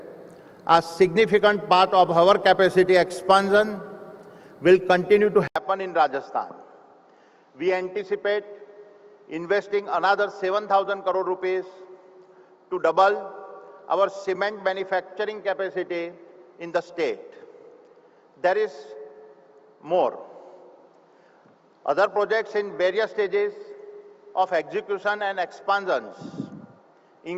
a significant part of our capacity expansion will continue to happen in Rajasthan. We anticipate investing another 7,000 crore rupees to double our cement manufacturing capacity in the state. There is more. Other projects in various stages of execution and expansions